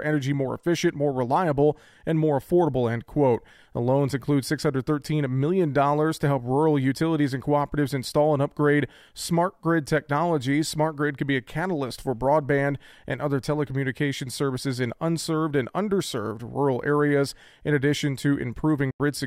energy more efficient, more reliable, and more affordable, end quote. The loans include $613 million to help rural utilities and cooperatives install and upgrade smart grid technology. Smart grid could be a catalyst for broadband and other telecommunication services in unserved and underserved rural areas, in addition to improving grid